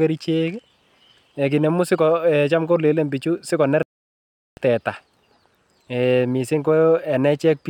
kerichek, kinemu siko eeh chaam kolelen bichu sikoner teta mising ko en echek